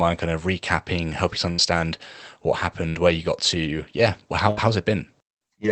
mind kind of recapping, help us understand what happened, where you got to. Yeah, well, how, how's it been? Yeah.